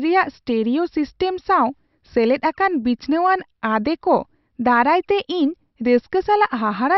ᱨᱮᱭᱟᱜ stereo system ᱥᱟᱶ ᱥᱮᱞᱮᱫ ᱟᱠᱟᱱ ᱵᱤᱪᱷᱱᱟᱹᱣᱟᱱ ᱟᱸᱫᱮ ᱠᱚ ᱫᱟᱨᱟᱭᱛᱮ ᱤᱧ ᱨᱟᱹᱥᱠᱟᱹ ᱥᱟᱞᱟᱜ ᱦᱟᱦᱟᱲᱟᱜ